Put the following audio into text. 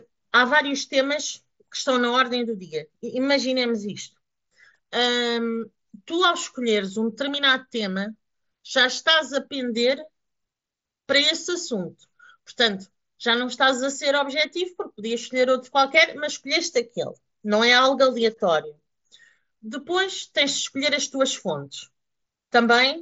há vários temas que estão na ordem do dia. Imaginemos isto. Um, tu, ao escolheres um determinado tema, já estás a pender para esse assunto. Portanto, já não estás a ser objetivo, porque podias escolher outro qualquer, mas escolheste aquele. Não é algo aleatório. Depois tens de escolher as tuas fontes também